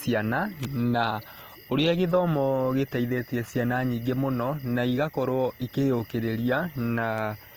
ciana na ũrĩa gĩthomo gĩteithĩtie ciana nyingĩ mũno, na igakorwo ikĩyũkĩrĩria na